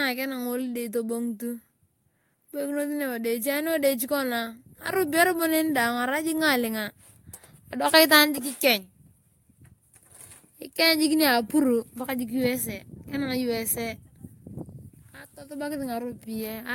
maa tanang holiday tobongutu kiboikinos ne ooliochichi. Ngaropiya neni daang arai robo ngallinga todok itaan jiik ikieny jik nia apuru paka jik usa. Atusabak